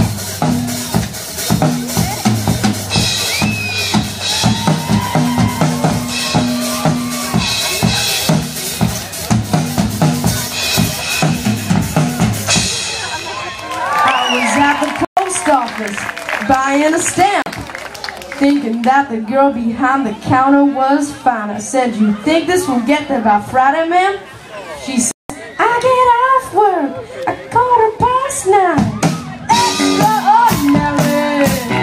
post office buying a stamp. Thinking that the girl behind the counter was fine. I said, you think this will get there by Friday, ma'am? She says, I get off work. I